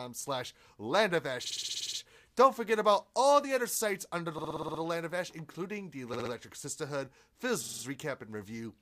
slash Land of Ash. Don't forget about all the other sites under the Land of Ash, including The Electric Sisterhood, Fizz Recap and Review,